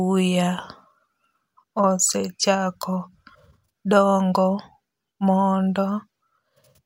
buya osechako dongo mondo